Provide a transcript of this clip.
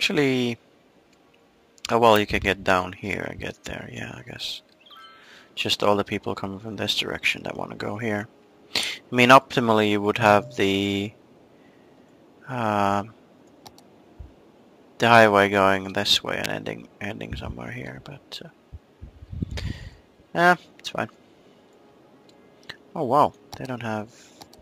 actually... Oh well, you can get down here and get there, yeah, I guess. Just all the people coming from this direction that want to go here. I mean, optimally you would have the uh, um, the highway going this way and ending ending somewhere here, but uh, yeah, it's fine. Oh wow, they don't have